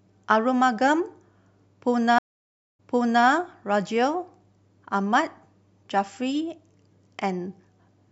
Arumugam Ponnu Rajah Ahmad Jaafar and